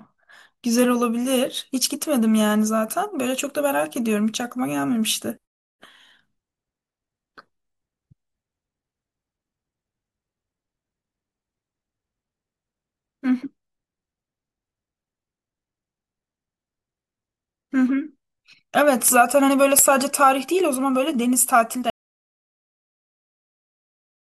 güzel olabilir. Hiç gitmedim yani zaten. Böyle çok da merak ediyorum. Hiç aklıma gelmemişti. Hı hı. hı hı. Evet zaten hani böyle sadece tarih değil o zaman böyle deniz tatili de